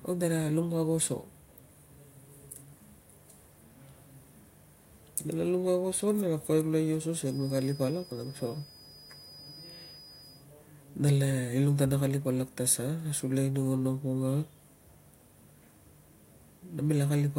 au nala alum kag oso. Nala lum kag oso nala kovek luai i oso asi kag kalip alak, nala itong ta na kalip alak ta sa. Na sulai ni ngono kunga na me la kalip